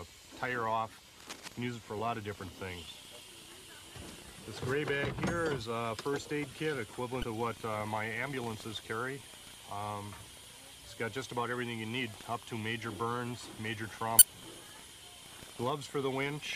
tire off. You can use it for a lot of different things. This gray bag here is a first aid kit equivalent to what uh, my ambulances carry. Um, it's got just about everything you need up to major burns, major trauma. Gloves for the winch,